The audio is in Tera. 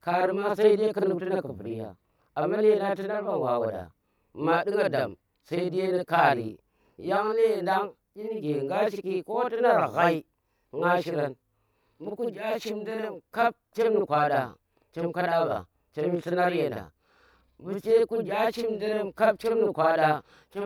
kari ma sai dai ƙi duk dluna ƙi vur ya, lendang har ɓang wa waɗa ma di nga daam sai dai ni kari, yang lendang nga inige nga shi ki koh tlunar xhai nga shiran ɓu kuji a shiim darem kap cham ni kwaɗa, chem kaɗa ɓa chem yhi dlunar yanda ɓuke kuji a shim darem chem kap ni kwada chem